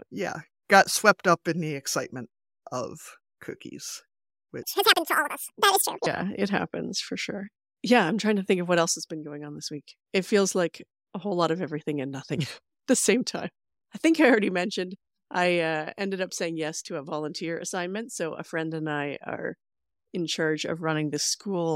Yeah. Got swept up in the excitement of cookies which has happened to all of us. That is true. Yeah, it happens for sure. Yeah, I'm trying to think of what else has been going on this week. It feels like a whole lot of everything and nothing at the same time. I think I already mentioned I uh, ended up saying yes to a volunteer assignment. So a friend and I are in charge of running the school